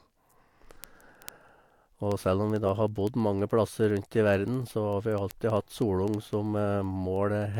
Og selv om vi da har bodd mange plasser rundt i verden, så har vi alltid hatt solung som mål